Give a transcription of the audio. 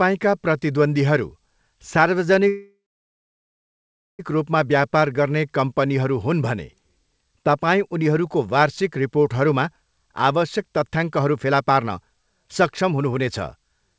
तपाईँका प्रतिद्वन्द्वीहरू सार्वजनिक रूपमा व्यापार गर्ने कम्पनीहरू हुन् भने, तपाईँ उनीहरूको वार्षिक रिपोर्टहरूमा आवश्यक तथ्याङ्कहरू फेला पार्न सक्षम हुनुहुनेछ,